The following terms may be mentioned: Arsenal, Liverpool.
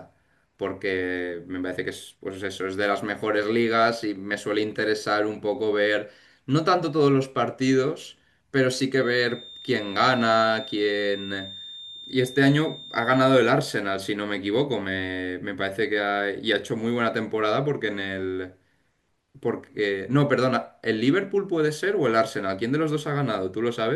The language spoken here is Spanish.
porque me parece que es, pues eso, es de las mejores ligas y me suele interesar un poco ver, no tanto todos los partidos, pero sí que ver quién gana, quién... Y este año ha ganado el Arsenal, si no me equivoco, me, me parece que ha, y ha hecho muy buena temporada porque en el... Porque, no, perdona, ¿el Liverpool puede ser o el Arsenal? ¿Quién de los dos ha ganado? ¿Tú lo